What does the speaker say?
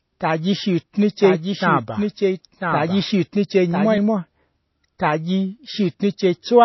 tagyi shitnu chei tnaba, tagyi shitnu chei nyimwanyimwa, tagyi shitnu chei